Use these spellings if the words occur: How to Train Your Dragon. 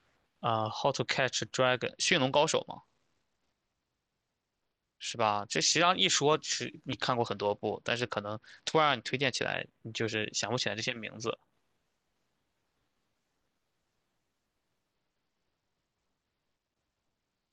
啊，How to Catch a Dragon》驯龙高手》吗？是吧？这实际上一说是你看过很多部，但是可能突然让你推荐起来，你就是想不起来这些名字。